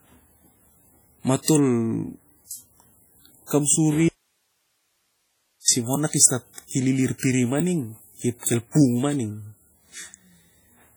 ap atl kapsuri tasimon na ki lilir pirim ning kel pung ma ning.